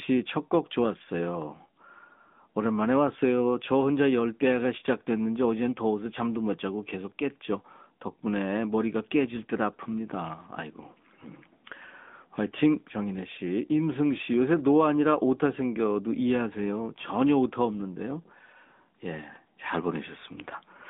씨첫 곡 좋았어요. 오랜만에 왔어요. 저 혼자 열대야가 시작됐는지 어젠 더워서 잠도 못 자고 계속 깼죠. 덕분에 머리가 깨질 듯 아픕니다. 아이고. 음. 화이팅 정인혜 씨. 임승 씨 요새 노안이라 오타 생겨도 이해하세요. 전혀 오타 없는데요. 예. 잘 보내셨습니다.